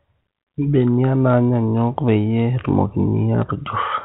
M,benia naanyanyuk peyie etumokini atujur